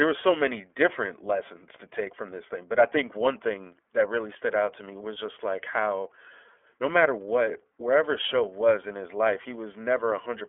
there were so many different lessons to take from this thing, but I think one thing that really stood out to me was just like how no matter what, wherever Show was in his life, he was never